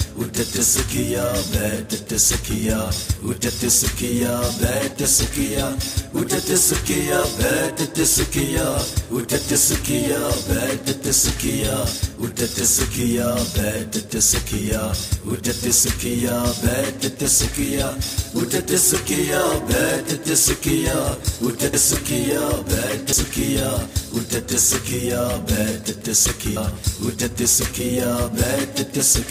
ute te sukiya bete te sukiya ute te sukiya bete te sukiya ute te sukiya bete te sukiya ute te sukiya bete te sukiya ute te sukiya bete te sukiya اجتے Saikia Saikia Saikia Saikia سیک سیکیا سیک سیکھتے سیک سیکیا اچتے سیکیا سیکیا سیک سیکیا سیک